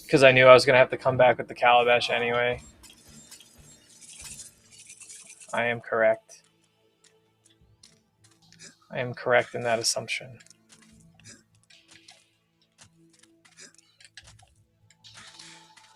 because I knew I was going to have to come back with the calabash anyway. I am correct. I am correct in that assumption.